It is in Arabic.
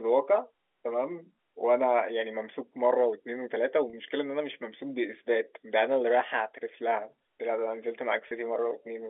الواقع تمام وانا يعني ممسوك مره واثنين وثلاثه والمشكله ان انا مش ممسوك باثبات ده انا اللي رايح اعترف لها قلت لها ده انا نزلت مع اكستي مره واثنين